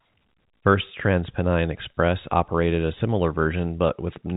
First TransPennine Express operated a similar version but with